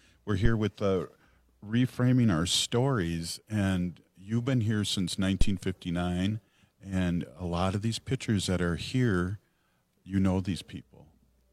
we're here with the uh, reframing our stories, and you've been here since 1959, and a lot of these pictures that are here, you know these people.